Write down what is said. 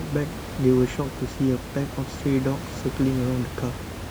back they were shocked to see a pack of stray dogs circling around the car